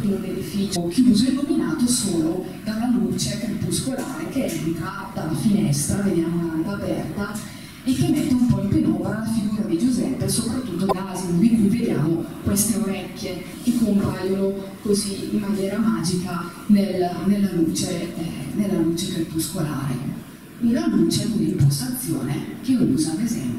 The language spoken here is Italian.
in un edificio chiuso illuminato solo dalla luce crepuscolare che entra dalla finestra, veniamo un'alba aperta, e che mette un po' in penombra la figura di Giuseppe, soprattutto dell'asino, di cui vediamo queste orecchie che compaiono così in maniera magica nel, nella, luce, eh, nella luce crepuscolare. Milano c'è un'impostazione che usa ad esempio